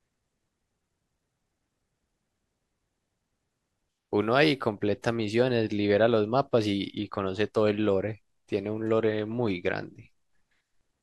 uno ahí completa misiones, libera los mapas y, y conoce todo el lore. Tiene un lore muy grande.